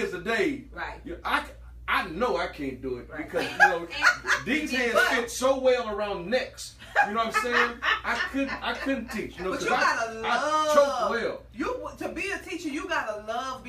today. Right. You know, I I know I can't do it right. because you know these hands fit so well around necks you know what I'm saying? I couldn't I couldn't teach. You know, but you gotta I, love. I well. You to be a teacher, you gotta love